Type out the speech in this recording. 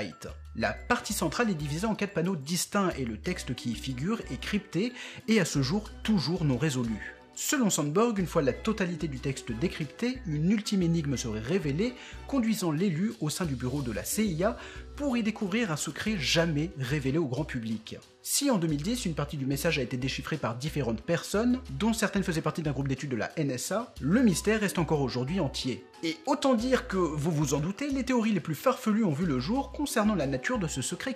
La partie centrale est divisée en quatre panneaux distincts et le texte qui y figure est crypté et à ce jour toujours non résolu. Selon Sandborg, une fois la totalité du texte décryptée, une ultime énigme serait révélée, conduisant l'élu au sein du bureau de la CIA pour y découvrir un secret jamais révélé au grand public. Si en 2010, une partie du message a été déchiffrée par différentes personnes, dont certaines faisaient partie d'un groupe d'études de la NSA, le mystère reste encore aujourd'hui entier. Et autant dire que, vous vous en doutez, les théories les plus farfelues ont vu le jour concernant la nature de ce secret